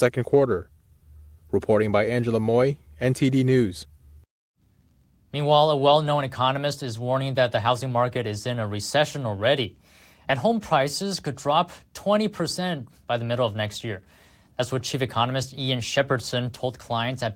second quarter. Reporting by Angela Moy, NTD News. Meanwhile, a well known economist is warning that the housing market is in a recession already, and home prices could drop 20% by the middle of next year. That's what Chief Economist Ian Shepherdson told clients at